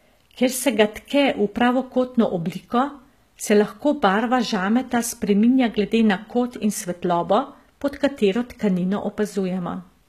Ker se ga tke v pravokotno obliko, se lahko barva žameta spreminja glede na kot in svetlobo, pod katero tkanino opazujemo.